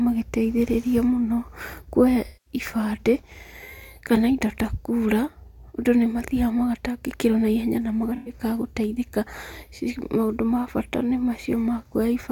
magĩteithĩrĩrio mũno kũoya ibande kana indo ta kura. Andũ nĩmathiaga na magatangĩkĩrwo na ihenya na magatuĩka a gũteithĩka. Maũndũ ma bata nĩ macio ma kũoya